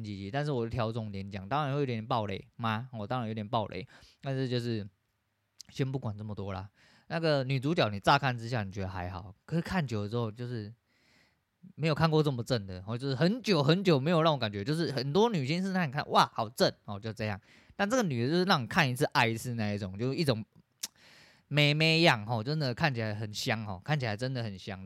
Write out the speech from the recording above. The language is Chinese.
几集。但是，我挑重点讲，当然会有点暴雷妈，我当然有点暴雷。但是就是先不管这么多啦。那个女主角，你乍看之下你觉得还好，可是看久了之后，就是。没有看过这么正的哦，就是很久很久没有让我感觉，就是很多女星是让你看哇好正哦就这样，但这个女的就是让你看一次爱一次那一种，就是一种美美样哦，真的看起来很香哦，看起来真的很香，